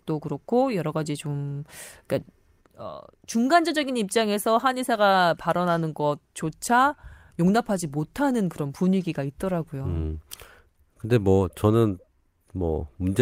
그렇고 여러 가지 좀 그러니까 어, 중간자적인 입장에서 한의사가 발언하는 것조차 용납하지 못하는 그런 분위기가 있더라고요. 음. 근데 뭐 저는 뭐 문제가